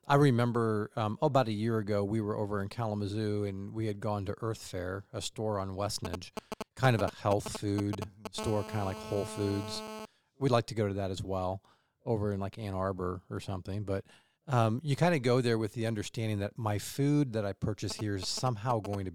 I remember um, oh, about a year ago, we were over in Kalamazoo and we had gone to Earth Fare, a store on Westnedge, kind of a health food mm-hmm. store, kind of like Whole Foods. We'd like to go to that as well over in like Ann Arbor or something. But um, you kind of go there with the understanding that my food that I purchase here is somehow going to